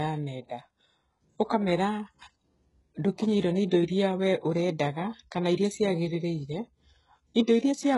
ya nenda. Ũkamera ndũkinyĩirwo nĩ indo irĩa we ũrendaga, kana irĩa ciagĩrĩrĩire, indo irĩa